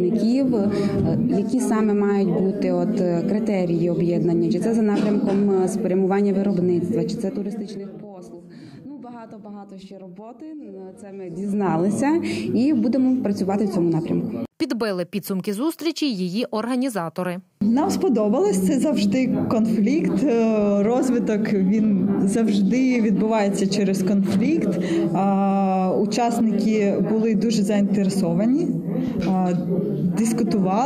виробників, е, які саме мають бути от е, критерії об'єднання, чи це за напрямком е, спрямування виробництва, чи це туристичних послуг. Ну багато багато ще роботи. Це ми дізналися і будемо працювати в цьому напрямку. Підбили підсумки зустрічі її організатори. Нам сподобалось це завжди конфлікт. Е, розвиток він завжди відбувається через конфлікт. Учасники були дуже заінтересовані, дискутували.